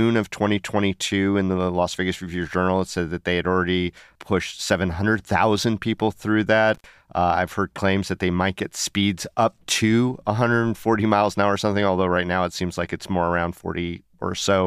of 2022 in the Las Vegas Review Journal. It said that they had already pushed 700,000 people through that. Uh, I've heard claims that they might get speeds up to 140 miles an hour or something, although right now it seems like it's more around 40 or so